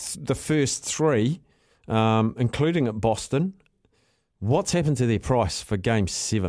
th- the first three, um, including at Boston, what's happened to their price for Game Seven?